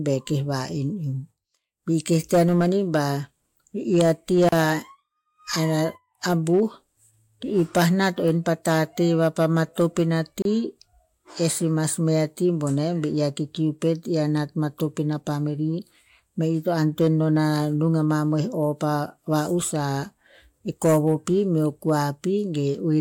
be keh va'en eom. Bi i keh te anon mani bah, i a ti a, a abuh, ke i pah nat to en pa tate vapa matop ina ti, e si mas me a ti boneh be i a kikiu pet i a nat matop ina pamiri. Me i to antoen na nung a mamoeh o pa va'us a, e kovo pi meo kua pi ge